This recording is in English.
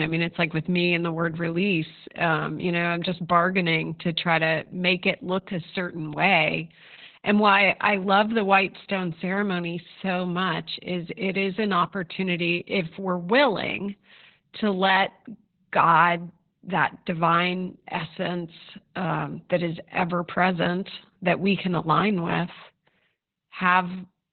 i mean it's like with me and the word release um, you know i'm just bargaining to try to make it look a certain way and why I love the white stone ceremony so much is it is an opportunity if we're willing to let God that divine essence um, that is ever present that we can align with have